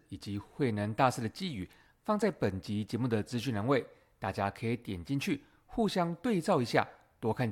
以及慧能大师的寄语放在本集节目的资讯栏位，大家可以点进去互相对照一下，多看